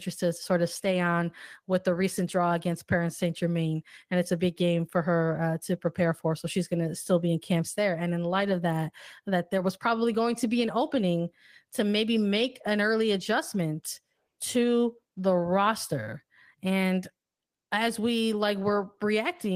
interest to sort of stay on with the recent draw against Paris Saint Germain, and it's a big game for her uh, to prepare for. So she's going to still be in camps there. And in light of that, that there was probably going to be an opening to maybe make an early adjustment to the roster. And as we like were reacting